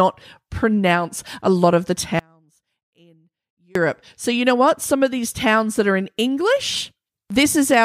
pronounce a lot of the towns Europe. So, you know what? Some of these towns that are in English, this is our